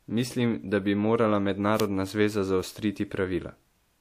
Mislim, da bi morala mednarodna zveza zaostriti pravila.